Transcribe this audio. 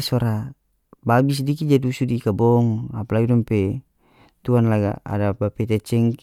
suara babi sadiki dia dusu di kabong apalagi dong pe tuan ada apa ba pete cengke